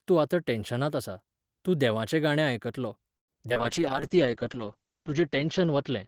तूं आतां टॅन्शनांत आसा, तूं देवाचें गाणें आयकतलो, देवाची आरती आयकतलो, तुजें टॅन्शन वतलें,